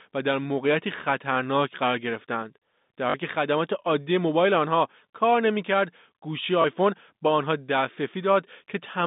و در موقعیتی خطرناک قرار گرفتند در حالی که خدمات عادی موبایل آنها کار نمیکرد گوشی آیفون با آنها دسترسی داد که تماس